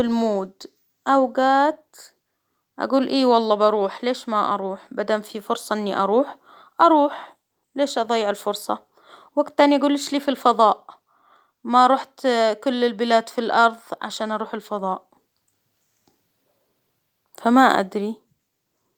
المود أوقات أقول إيه والله بروح ليش ما اروح؟ ما دام في فرصة إني أروح أروح ليش أضيع الفرصة؟ وقت تاني أقول ليش لي في الفضاء؟ ما رحت كل البلاد في الأرض عشان أروح الفضاء، فما أدري